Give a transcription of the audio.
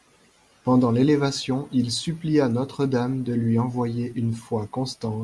Pendant l'élévation il supplia Notre-Dame de lui envoyer une foi constante